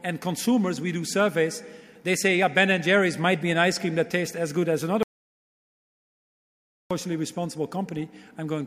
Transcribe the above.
And consumers, we do surveys, they say, yeah, Ben and Jerry's might be an ice cream that tastes as good as another socially responsible company. I'm going